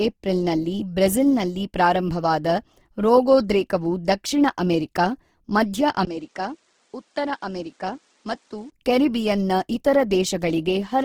ಏಪ್ರಿಲ್‌ನಲ್ಲಿ ಬ್ರೆಜಿ಼ಲ್‌ನಲ್ಲಿ ಪ್ರಾರಂಭವಾದ ರೋಗೋದ್ರೇಕವು ದಕ್ಷಿಣ ಅಮೆರಿಕ, ಮಧ್ಯ ಅಮೆರಿಕ, ಉತ್ತರ ಅಮೆರಿಕ ಮತ್ತು ಕೆರಿಬಿಯನ್‌ನ ಇತರ ದೇಶಗಳಿಗೆ